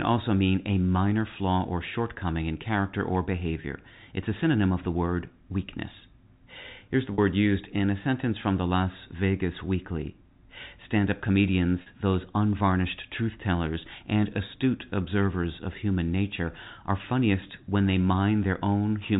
also mean a minor flaw or shortcoming in character or behavior. It's a synonym of the word weakness. Here's the word used in a sentence from the Las Vegas Weekly. Stand up comedians, those unvarnished truth tellers and astute observers of human nature, are funniest when they mine their own human